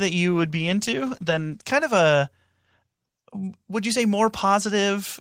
that you would be into, then kind of a would you say more positive?